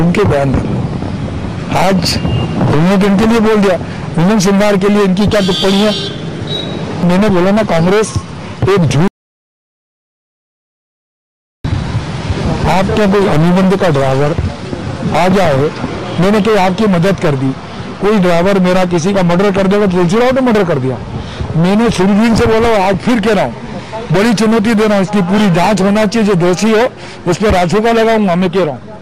उनके बयान आज उन्होंने तो इनके लिए बोल दिया उमन सिंगार के लिए इनकी क्या टिप्पणी है मैंने बोला ना कांग्रेस एक झूठ हूँ आप क्या कोई अनुबंध का ड्राइवर आ जाए मैंने कहीं तो आपकी मदद कर दी कोई ड्राइवर मेरा किसी का मर्डर कर देगा तो राव ने मर्डर कर दिया मैंने सुरवीन से बोला आज फिर कह रहा हूँ बड़ी चुनौती दे रहा हूँ इसकी पूरी जांच होना चाहिए जो दोषी हो उस पर रासुका लगाऊंगा मैं कह रहा